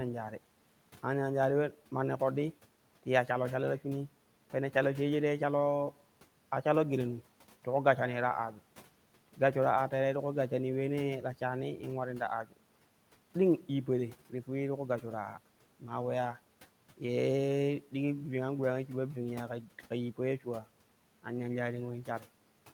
anyanjari, anyanjari manni ƙoɗɗii ti shalo shalo ta shinii pene shalo sheju tei shalo a shelo gerenum ti ku gashanii, ta aaju, gashsho ta aa tere ti ku gashshani uleenee ta shawi in warim ta aaju ding yippa te ti fii ti ku gashsho ta aa maa uleya ye digi vingan gulang yi shiba vingya ka yippa ye shuula anyanjarin ule shari